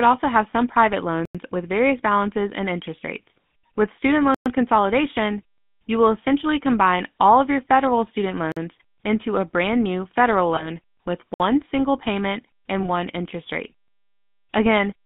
also have some private loans with various balances and interest rates. With student loan consolidation, you will essentially combine all of your federal student loans into a brand new federal loan with one single payment and one interest rate. Again,